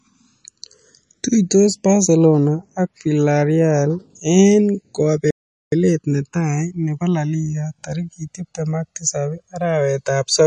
Tuitos Barcelona ak Villarreal eng kobelet netai nebo La Liga tarik tiptem ak tisab arawetab